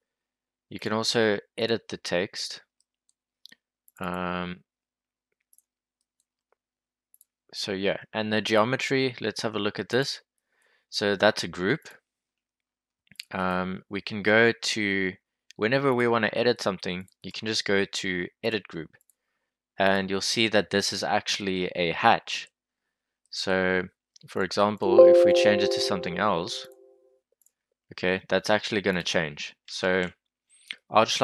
you can also edit the text. Um, so yeah, and the geometry, let's have a look at this. So that's a group. Um, we can go to whenever we want to edit something, you can just go to edit group and you'll see that this is actually a hatch. So for example, if we change it to something else, okay, that's actually going to change. So Archline